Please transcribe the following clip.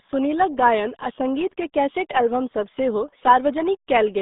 सुनीलक गायन आ सङ्गीत के कैसेट एलबमसभ सेहो सार्वजनिक कयल